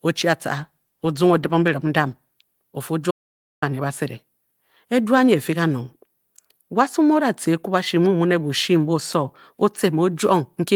o-chi atca, ozonghe o- dibog birim ndam o-fii o juong bane ba sede edu anyi e-fü ganang, wasung mu o-da tca ekwubashi mu mu ne bushi mbu oso, o-tce mu o oyang nki